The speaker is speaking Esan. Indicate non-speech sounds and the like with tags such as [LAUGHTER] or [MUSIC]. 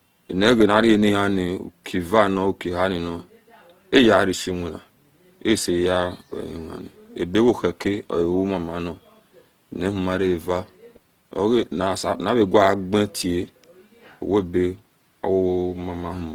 enivanaraniyeni uke eva ni uke ihe ni ayiarashwina eseyiwewina [HESITATION] ebewohuka oawomamano nauhoma reava oanasabo nvoagen tia owiebe owomama wohuma